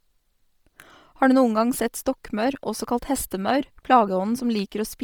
Har du noen gang sett stokkmaur, også kalt hestemaur , plageånden som liker å